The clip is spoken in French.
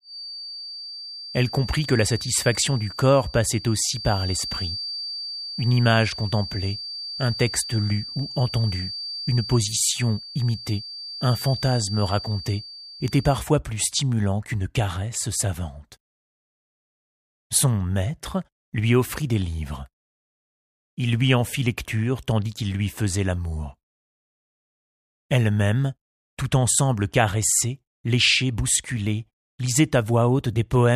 Elle comprit que la satisfaction du corps passait aussi par l'esprit. Une image contemplée, un texte lu ou entendu, une position imitée, un fantasme raconté, était parfois plus stimulant qu'une caresse savante. Son maître lui offrit des livres. Il lui en fit lecture tandis qu'il lui faisait l'amour. Elle-même tout ensemble caressés, léchés, bousculés, lisaient à voix haute des poèmes